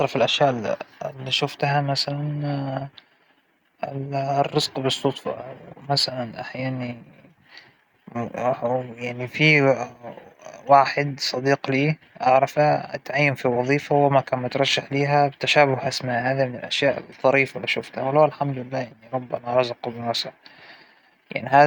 اللى فينى أتحدث فيها وأفهمها، أول شى اللغة العربية لغتى الأم، طبعا بتكلم فيها وبفهمها الحمد لله، ثانى شى اللغة الإنجليزية، مرة الحمد لله متقنتها، و